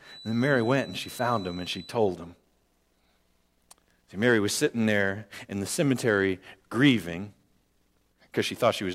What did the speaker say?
And then Mary went and she found him and she told him. See, Mary was sitting there in the cemetery grieving because she thought she was